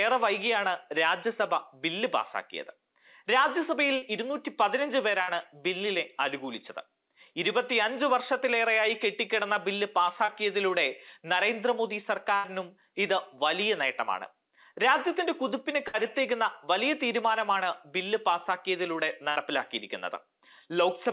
ഏറെ വൈകിയാണ് രാജ്യസഭ ബില്ല് പാസാക്കിയത് രാജ്യസഭയിൽ ഇരുന്നൂറ്റി പതിനഞ്ച് പേരാണ് ബില്ലിനെ അനുകൂലിച്ചത് ഇരുപത്തിയഞ്ച് വർഷത്തിലേറെയായി കെട്ടിക്കിടന്ന ബില്ല് പാസാക്കിയതിലൂടെ നരേന്ദ്രമോദി സർക്കാരിനും ഇത് വലിയ നേട്ടമാണ് രാജ്യത്തിന്റെ കുതിപ്പിന് കരുത്തേക്കുന്ന വലിയ തീരുമാനമാണ് ബില്ല് പാസാക്കിയതിലൂടെ നടപ്പിലാക്കിയിരിക്കുന്നത് ലോക്സഭാ